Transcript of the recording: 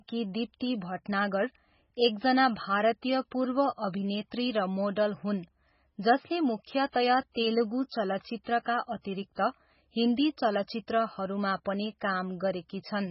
दीप्ती भटनागर एकजना भारतीय पूर्व अभिनेत्री र मोडल हुन् जसले मुख्यतया तेलुगु चलचित्रका अतिरिक्त हिन्दी चलचित्रहरूमा पनि काम गरेकी छन्।